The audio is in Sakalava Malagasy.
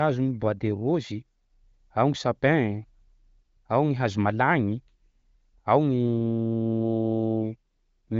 bois de rose, ao gny sapin, ao gny hazo malagny, ao gny